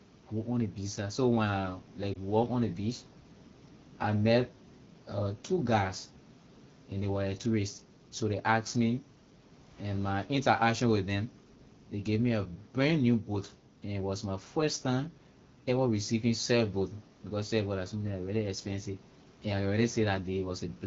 go on the beach side so when I like walk on the beach I met uh two guys and they were tourist so they ask me and my interaction with them they give me a brand new boat and it was my first time ever receiving surf boat because surf boat la something la really expensive and I can really say that day was a